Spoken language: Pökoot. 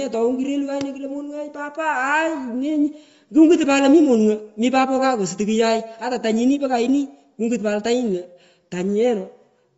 ye tini kereluny kayini kulo monung’o eei papa kangutu pat lo mi monung mi papo kaw kosatu kuyai ata tanyini po kayini kung pat tanyini lo tanyu yeno